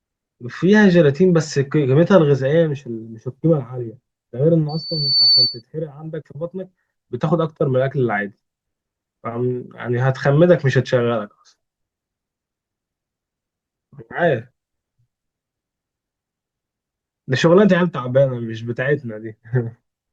فيها جيلاتين بس ك- قيمتها الغذائيه مش ال- مش القيمه العاليه ده غير ان اصلا عشان تتحرق عندك في بطنك بتاخد اكتر من الاكل العادي فاهم؟ يعني هتخمدك مش هتشغلك اصلا عارف ده شغلانه عيال تعبانه مش بتاعتنا دي